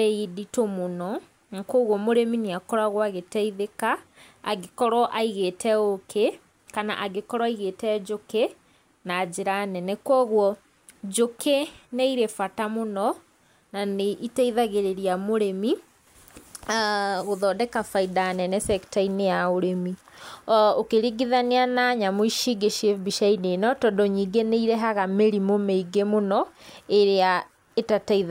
mbei nditũ mũno, na koguo mũrĩmi nĩ akoragwo agĩteithĩka, angĩkorwo aigĩte ũkĩ, kana angĩkorwo aigĩte njũkĩ na njĩra nene, koguo njũkĩ nĩ irĩ bata mũno, na nĩ iteithagĩrĩria mũrĩmi gũthondeka bainda nene cekita-inĩ ya ũrĩmi ũkĩringithania na nyamũ ici ingĩ ciĩ mbica-inĩ ĩno, tondũ nyingĩ nĩ irehaga mĩrimũ mĩingĩ mũno ĩrĩa ĩtateithagia